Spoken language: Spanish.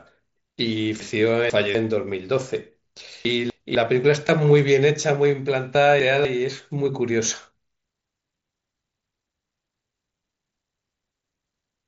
y falleció en 2012. Y la película está muy bien hecha, muy bien planteada y es muy curiosa.